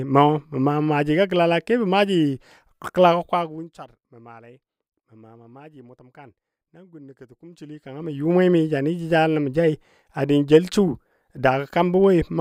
məu mə maa maajigɔ gəlala kebɔ maaji kəla kwagɔ win swar mə maale mə maa maa maaji mʊtəm kan. Nan gun nə kətə kumsil kanga mə yu mwemi ja ni jəjalənɔ mə jai a dɨ n jel su daagɔ kambɔ woi